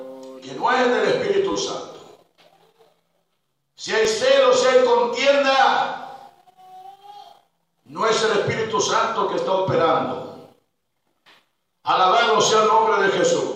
que no es el del Espíritu Santo. Si hay celos, si hay contienda, no es el Espíritu Santo que está operando. Alabado sea el nombre de Jesús.